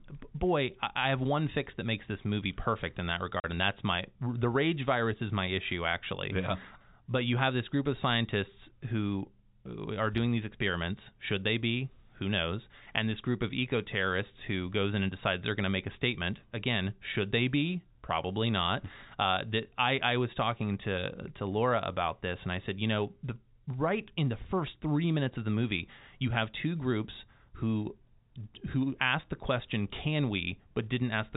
boy, I have one fix that makes this movie perfect in that regard, and that's my the rage virus is my issue actually. Yeah. But you have this group of scientists who are doing these experiments. Should they be who knows, and this group of eco terrorists who goes in and decides they're going to make a statement. Again, should they be? Probably not. Uh, that I, I was talking to to Laura about this, and I said, you know, the, right in the first three minutes of the movie, you have two groups who who asked the question "Can we?" but didn't ask the